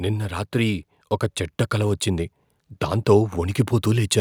నిన్న రాత్రి ఒక చెడ్డ కల వచ్చింది, దాంతో వణికిపోతూ లేచాను.